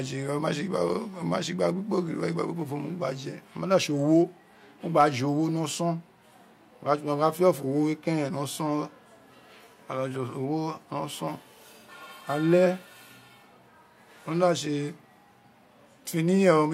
jo, o matse gbagba-kpo gin were gba gba ofe fo owun ughan wi no gba je o ma da tse owọ mo gba je o ma da tse owọ mo gba je owo ni ọsọn, mo ka fiọfọ owọ keren ni ọsọn, ale o ma da tse feni yen o wo